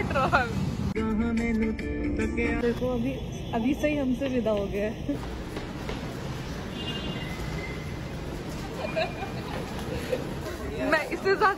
petrol देखो अभी अभी से ही हमसे विदा हो गया यहाँ